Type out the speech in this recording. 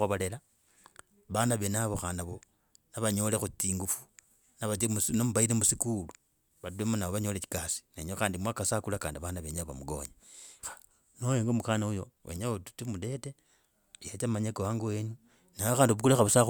khandi navo, navanyoleka zingufu nivadzia, ni muvahira msukulu, vadimamo nivanyola ekasi. Enywe kandi mwakasakula kandi vana venye vamkonye. No henga mkana oyo wenya otute omdete yedze amanyoko hango wenu na kandi ovukule avasakuli